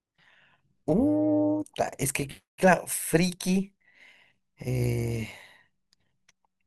Uh, ta- es que, claro, friki. eh,